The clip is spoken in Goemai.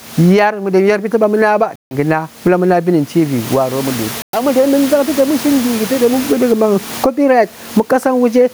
yar ma̱ɗem yar ga̱pe taɓa ma̱ na ba ga̱na ma̱ɗe ma̱na bi nna̱ tv waru muɗu'ut, mma den men ta̱ zak ga̱pe ta̱ ma̱shin bi waru mudu'ut, a mma̱ den men ta̱ zak ga̱pe ta̱ mashir ga̱tong ma̱ɓool dega̱ mang copy right mmuk kasawuje